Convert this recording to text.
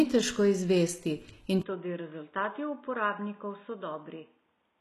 težko izvesti in tudi rezultati uporabnikov so dobri.